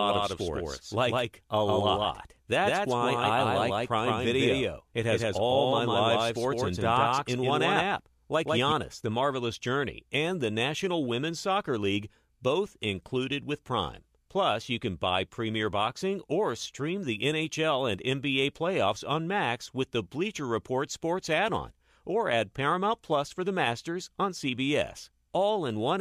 lot of sports. Like, a lot. That's why I like Prime Video. It has all my live sports and docs in one app. Like Giannis, The Marvelous Journey, and the National Women's Soccer League, both included with Prime. Plus, you can buy Premier Boxing or stream the NHL and NBA playoffs on Max with the Bleacher Report Sports add-on or add Paramount Plus for the Masters on CBS, all in one